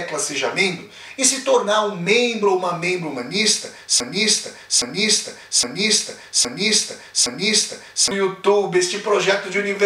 Seja Membro e se tornar um membro ou uma membro humanista, do YouTube, este projeto de